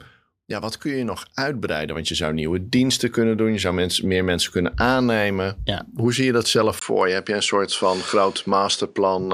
ja, wat kun je nog uitbreiden? Want je zou nieuwe diensten kunnen doen. Je zou mensen, meer mensen kunnen aannemen. Ja. Hoe zie je dat zelf voor je? Heb je een soort van groot masterplan?